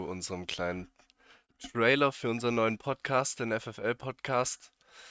unserem kleinen Trailer für unseren neuen Podcast, den FFL-Podcast.